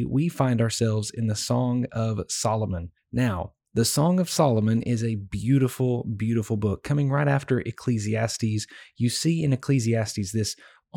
we find ourselves in the Song of Solomon. Now, the Song of Solomon is a beautiful, beautiful book. Coming right after Ecclesiastes, you see in Ecclesiastes this